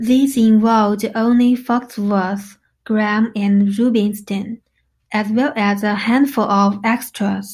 These involved only Foxworth, Graham and Rubinstein as well as a handful of extras.